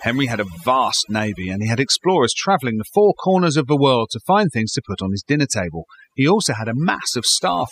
Henry had a vast navy and he had explorers travelling the four corners of the world to find things to put on his dinner table. He also had a mass of staff